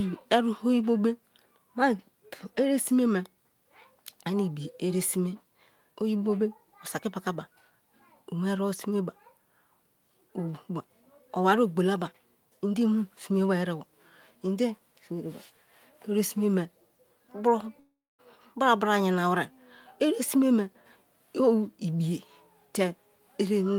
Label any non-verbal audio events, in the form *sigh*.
*noise* *unintelligible* eresime me ane ibi oresime, oyibo osaki paka ba o mu erebo sime ba *hesitation* o wara ogbolaba i de i mu sime ba erebo i de eresi ine me bra-bra yana were eresime ine o ibiye te erebo